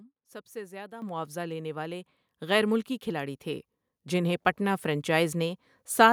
سب سے زیادہ معاوضہ لینے والے غیر ملکی کھلاڑی تھے جنہیں پٹنہ فرنچائز نے ساتھ